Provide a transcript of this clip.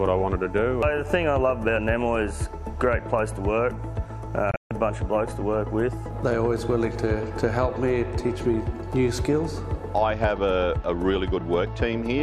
what I wanted to do. The thing I love about Namoi is great place to work, uh, good bunch of blokes to work with. They're always willing to, to help me, teach me new skills. I have a, a really good work team here,